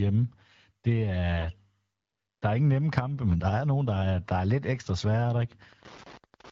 hjemme. Det er, der er ingen nemme kampe, men der er nogen, der er, der er lidt ekstra svære, er der ikke?